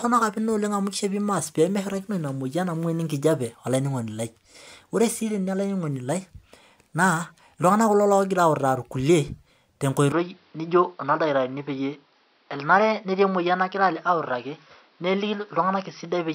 toronok inabnaishopi mask pemeshurtakinoi ore si olaininingoni lai na ltunganak kulo ogira autaa irkulie peyie enarebnetii emoyian nagira aliki neliki